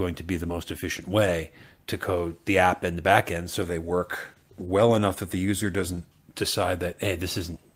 going to be the most efficient way to code the app and the backend so they work well enough that the user doesn't decide that hey, this isn't